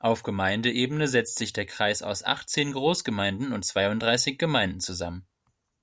Auf Gemeindeebene setzt sich der Kreis aus achtzehn Großgemeinden und zweiunddreißig Gemeinden zusammen.